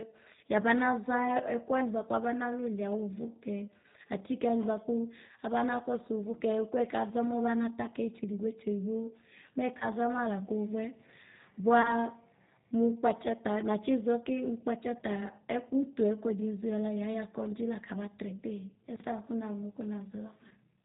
yabanaʒa ɛkʋ wani bʋaka bana lʋluia ʋvʋkɛ atike wani bʋakʋ abana kɔsʋ ʋvʋkɛ kʋ ekazamʋ abanata etsedigbo etsedigbo mɛkaza mala kʋvʋɛ bʋa mʋ kpatsata natsiʒɔ ke mʋ kpatsata ɛkʋ ʋtʋ ayɛkʋɛdi ezʋ yɛ ta yaxa kɔndʒi kaba trɛte yɛ ɛsɛ namʋ kʋnaʒɔ laƒa.